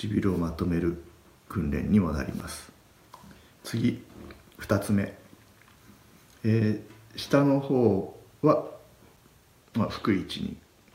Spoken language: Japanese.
唇をまとめる訓練にもなります次2つ目、えー、下の方は、まあ、拭く位置に